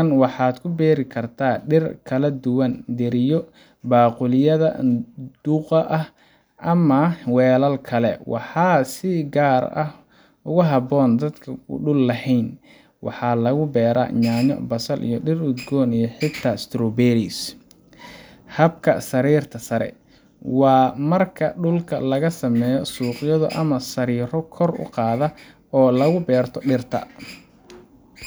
waxaad ku beeri kartaa dhir kala duwan dheriyo, baaquliyada duugga ah, ama weelal kale. Waxaa si gaar ah ugu habboon dadka aan dhul lahayn. Waxaa lagu beeraa yaanyo, basal, dhir udgoon, iyo xitaa strawberries. Habka sariirta sare Waa marka dhulka laga sameeyo sanduuqyo ama sariiro kor u qaadan oo lagu beerto dhirta